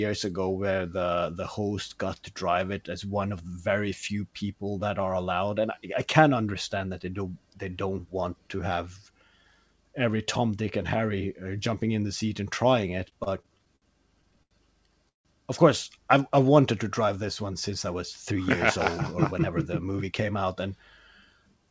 years ago where the the host got to drive it as one of the very few people that are allowed, and I, I can understand that they don't they don't want to have every Tom, Dick, and Harry uh, jumping in the seat and trying it, but of course, I, I wanted to drive this one since I was three years old or whenever the movie came out, and